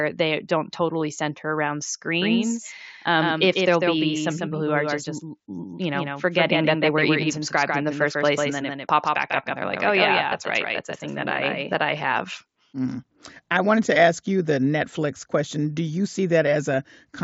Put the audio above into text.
they don't totally center around screens, um, if there'll be some people who are just you know forgetting that they were even subscribed in the first place and then it pops back up and they're like oh yeah that's right that's a thing that i that i have Mm. I wanted to ask you the Netflix question. Do you see that as a